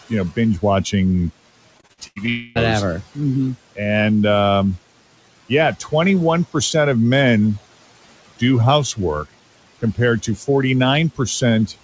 you know, binge watching TV Whatever. Mm-hmm. And um, yeah, 21% of men do housework compared to 49%